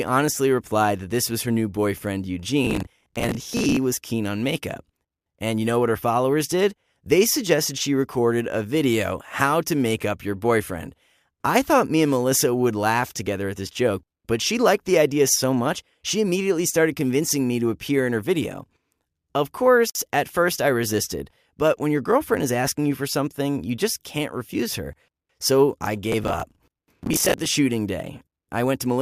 honestly replied that this was her new boyfriend, Eugene, and he was keen on makeup. And you know what her followers did? They suggested she recorded a video, How to Make Up Your Boyfriend. I thought me and Melissa would laugh together at this joke, but she liked the idea so much, she immediately started convincing me to appear in her video. Of course, at first I resisted, but when your girlfriend is asking you for something, you just can't refuse her. So I gave up. We set the shooting day. I went to